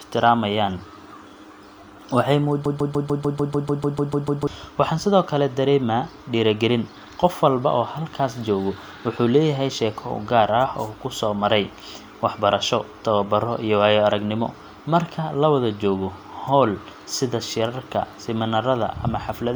ixtiraamaan, waxay muujinayaan Waxaan sidoo kale dareemaa dhiirrigelin qof walba oo halkaas jooga wuxuu leeyahay sheeko u gaar ah oo uu kusoo maray, waxbarasho, tababaro, iyo waayo-aragnimo. Marka la wada joogo hool, sida shirarka, seminaarada ama xafladaha